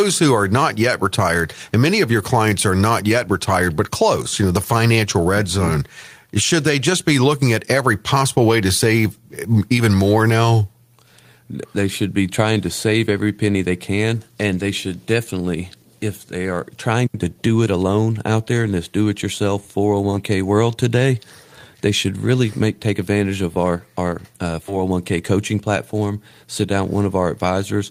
those who are not yet retired, and many of your clients are not yet retired, but close, you know, the financial red zone. should they just be looking at every possible way to save even more now? They should be trying to save every penny they can, and they should definitely, if they are trying to do it alone out there in this do-it-yourself 401k world today, they should really make take advantage of our our uh, 401k coaching platform. Sit down with one of our advisors,